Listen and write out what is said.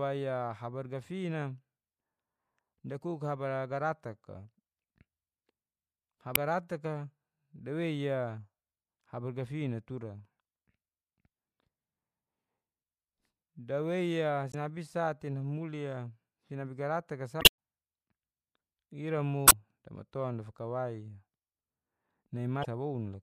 a habar gafin a dakuk a habar garatak a, habar garatak a dawei a habar gafin a tura. dawei a sinabi i sa te namuli a sinabi garatak sa ira mu damaton dafakawai a nai mata sa woun loka